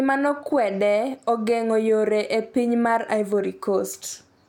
manekwede ogeng'o yore e piny mar Ivory Coast